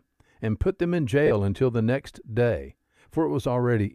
and put them in jail until the next day, for it was already